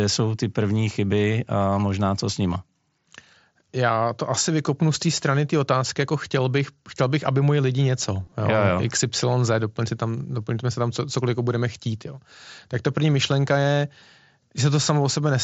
jsou ty první chyby a možná co s nima já to asi vykopnu z té strany ty otázky, jako chtěl bych, chtěl bych, aby moji lidi něco, jo, jo, jo. XYZ, tam, doplňte se tam, co, cokoliv jako budeme chtít, jo. Tak ta první myšlenka je, že se to samo o sebe